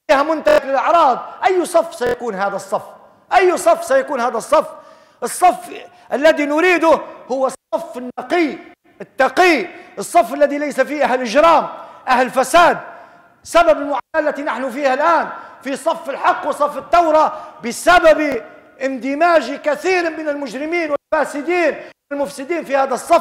فيها منتهك للأعراض أي صف سيكون هذا الصف أي صف سيكون هذا الصف الصف الذي نريده هو الصف النقي التقي الصف الذي ليس فيه أهل إجرام أهل فساد سبب المعاناة التي نحن فيها الآن في صف الحق وصف التوراة بسبب اندماج كثير من المجرمين والفاسدين المفسدين في هذا الصف